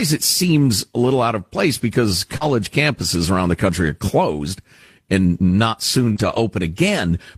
it seems a little out of place because college campuses around the country are closed and not soon to open again.